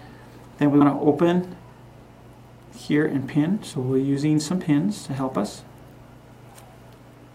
then we want to open here and pin. So we're using some pins to help us.